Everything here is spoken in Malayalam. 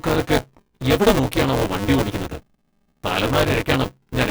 ഓട്ടോക്കാരൊക്കെ എവിടെ നോക്കിയാണാവോ വണ്ടി ഓടിക്കുന്നത്, തലനാരിഴക്കാണ് ഞാൻ